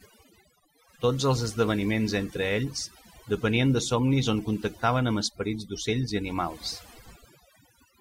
Tots els esdeveniments entre ells depenien de somnis on contactaven amb esperits d'ocells i animals.